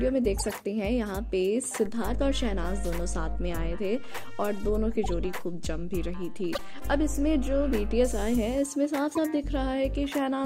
video में देख सकते हैं यहाँ पे सिद्धार्थ और शहनाज दोनों साथ में आए थे और दोनों की जोड़ी खूब जम भी रही थी अब इसमें जो बीटीएस आए हैं इसमें साफ साफ दिख रहा है कि शहनाज